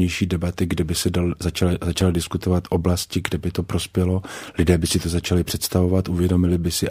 debaty, kdyby se dal, začal, začal diskutovat oblasti, kde by to prospělo, lidé by si to začali představovat, uvědomili by si,